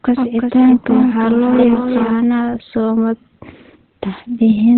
Habka sixitaanka waxa loo yaqaan samatabbixinta